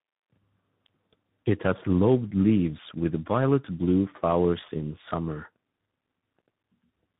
It has lobed leaves with violet-blue flowers in summer.